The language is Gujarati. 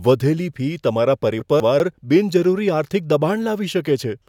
વધેલી ફી તમારા પરિવાર પર બિનજરૂરી આર્થિક દબાણ લાવી શકે છે.